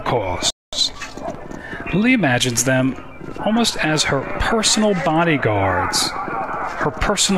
costs. Lee imagines them almost as her personal bodyguards, her personal